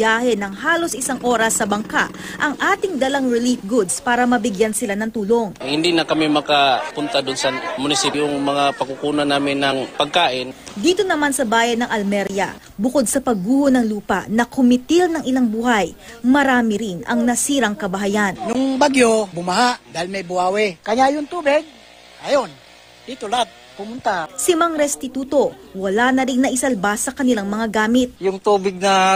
ibiyahe ng halos isang oras sa bangka ang ating dalang relief goods para mabigyan sila ng tulong. Hindi na kami makapunta doon sa munisipyo yung mga pakukunan namin ng pagkain. Dito naman sa bayan ng Almeria, bukod sa pagguho ng lupa na kumitil ng ilang buhay, marami rin ang nasirang kabahayan. Nung bagyo, bumaha dahil may buhawi. Kaya yung tubig, Ayon, dito lahat pumunta. Si Mang Restituto, wala na rin naisalba sa kanilang mga gamit. Yung tubig na